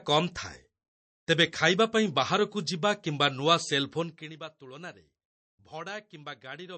କମ୍ ଥାଏ, ତେବେ ଖାଇବା ପାଇଁ ବାହାରକୁ ଯିବା କିମ୍ବା ନୂଆ ସେଲ୍‌ ଫୋନ୍ କିଣିବା ତୁଳନାରେ ଭଡ଼ା କିମ୍ବା ଗାଡ଼ିର